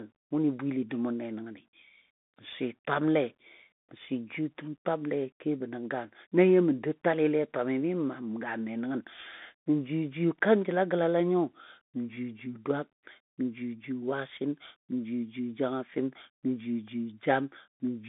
wʊnɨ bwili dou mʊnne nəngəni. Mə swɨ twamle mə swɨ jwiyetəm twamle kebɔ nən gaan, na yɔ mə dou talɨle mi mə maam gaanle nəngən. Ma jwiye jwiye kanjəla gəlala nyo, mə jwiye jwiye dwaam, mə jwiye jwiye wasin, mə jwiye jwiye jangafɨn, mə jwiye jwiye jam, mə